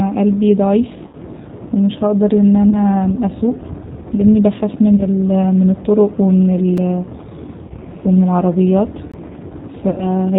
قلبي ضعيف ومش هقدر ان انا اسوق لأني بخاف من ال- من الطرق ومن ال- من العربيات فا